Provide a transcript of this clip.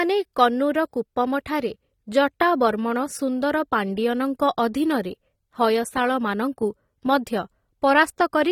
କନ୍ନୁର କୁପ୍ପମଠାରେ, ଜଟାବର୍ମଣ ସୁନ୍ଦର ପାଣ୍ଡିୟନଙ୍କ ଅଧୀନରେ ହୟଶାଳମାନଙ୍କୁ ମଧ୍ୟ ପରାସ୍ତ କରି